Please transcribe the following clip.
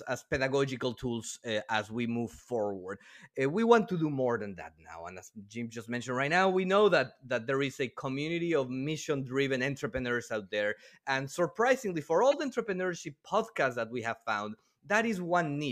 as pedagogical tools uh, as we move forward. we want to do more than that now, and as Jim just mentioned, right now we know that that there is a community of mission-driven entrepreneurs out there, and. So surprisingly, for all the entrepreneurship podcasts that we have found, that is one